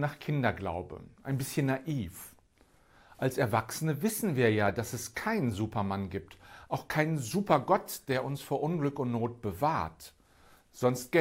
nach Kinderglaube, ein bisschen naiv. Als Erwachsene wissen wir ja, dass es keinen Supermann gibt, auch keinen Supergott, der uns vor Unglück und Not bewahrt. Sonst